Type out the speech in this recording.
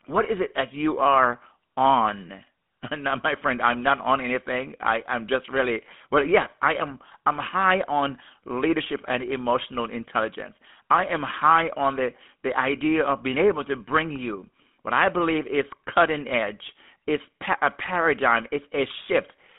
What is it that you are on? Now, my friend, I'm not on anything. I, I'm just really well, yes, I am I'm high on leadership and emotional intelligence. I am high on the the idea of being able to bring you what I believe is cutting edge, it's pa- a paradigm, it's a shift